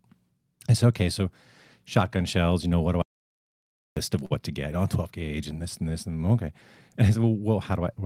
I said, okay, so shotgun shells, you know, what do list of what to get on 12 gauge and this and this and okay. And I said, well, well, how do I, where